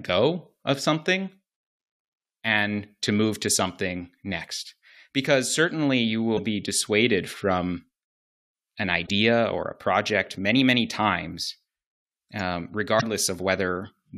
go of something and to move to something next. Because certainly you will be dissuaded from an idea or a project many, many times, um, regardless of whether